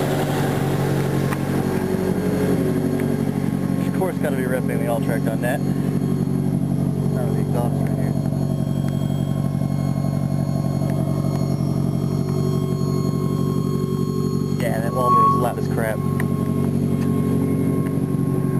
Of course, got to be repping the all-trac on that. Now the exhaust right here. Revolver was loud as crap.